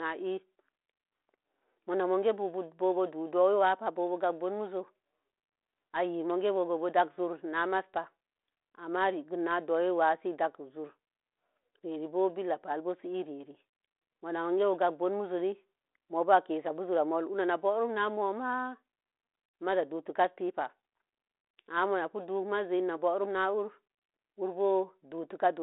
na ii mo'ona monkə bo̱o̱bo dodowii wa pa. Bo̱o̱ba gagan bo̱o̱ mu zu'u ii ē mo̱o̱gi'u. Babu dəsə zu'ur n maiiz bəii ya mosə ko wa zamoiz sə were a dugu dun sə a dətitu nok ii na əni nok ina burun n rani. Dəlləmi bəsə bə ba'ataya a'are sə ē kolo nok ēka werni wuza na wer za nawertə wulo. A re'kə ren sə a dəitu sə ii runto sə i zanbu nə borrun mo̱o̱bo ii gaiz sə i za si